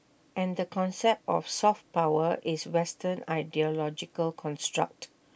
and the concept of soft power is western ideological construct